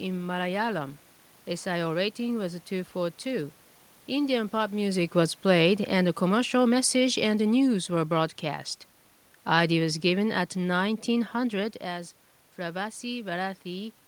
in Malayalam. SIO rating was 242. Indian pop music was played and a commercial message and news were broadcast. ID was given at 1900 as Pravasi Bharathi